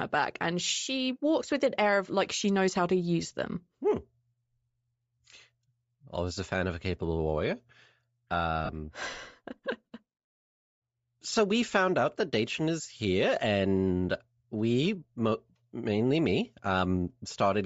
her back. And she walks with an air of like she knows how to use them. Hmm. Always a fan of a capable warrior. Um, so we found out that Dachin is here, and we, mo- mainly me, um, started